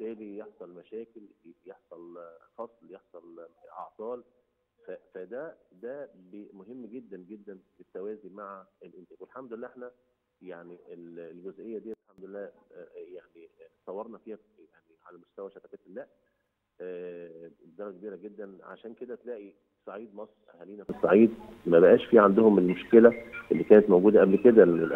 يحصل مشاكل يحصل آه، فصل يحصل آه، اعطال فده ده مهم جدا جدا في التوازي مع الانتاج والحمد لله احنا يعني الجزئيه ديت الحمد لله يعني صورنا فيها يعني على مستوى شبكات النقل بدرجه كبيره جدا عشان كده تلاقي صعيد مصر اهالينا في الصعيد ما بقاش في عندهم المشكله اللي كانت موجوده قبل كده